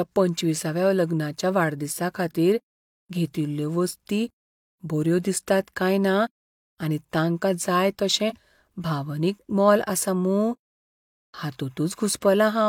पंचविसाव्या लग्नाच्या वाडदिसाखातीर घेतिल्ल्यो वस्ती बऱ्यो दिसतात काय ना आनी तांकां जाय तशें भावनीक मोल आसा मूं हातूंतच घुस्पलां हांव.